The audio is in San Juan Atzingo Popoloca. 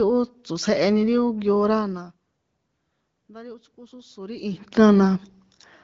ó tsotsjeheni ri ó nkehora na, ndá ri ó tsíkosóso ri ijna na,